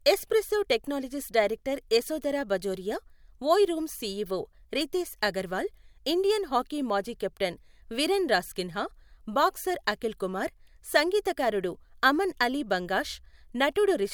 espresso Technologies director Yashodhara Bajoria, Oyo Rooms CEO Ritesh Agarwal, Indian hockey మాజీ captain Viren Rasquinha, boxer Akhil Kumar, సంగీతకారుడు అమన్ అలీ బంగాష్, నటుడు